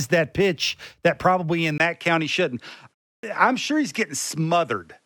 that pitch that probably in that county shouldn't. I'm sure he's getting smothered